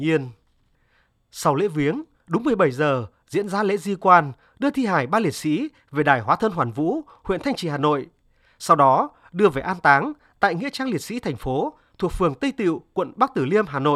yên. Sau lễ viếng, đúng 17 giờ diễn ra lễ di quan đưa thi hài ba liệt sĩ về đài Hóa thân Hoàn Vũ, huyện Thanh Trì, Hà Nội. Sau đó đưa về an táng tại nghĩa trang liệt sĩ thành phố thuộc phường Tây Tịu, quận Bắc Từ Liêm, Hà Nội.